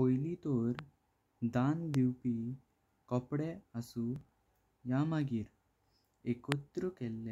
पहिली तोर दाण दिवपी कोपडे आसु या मागीर एकोतरा। केले